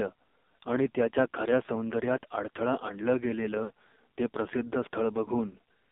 आणि त्याच्या खऱ्या सौंदर्यात अडथळा आणलं गेलेलं ते प्रसिद्ध स्थळ बघून